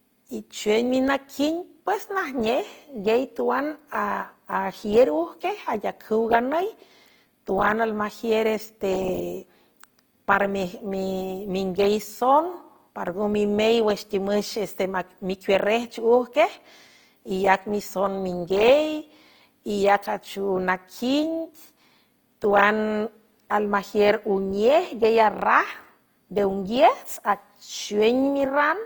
ichueng minaquing pues najnej nguiey tuan ajiür ujque ayacüw nganüy tuan almajier pr minguiey son par ngo mimey wex timüx este micuiürrejch ujque iac mison minguiey iac achu naquing tuan almajiür unej guieyarraj deunguiejts achwen mirran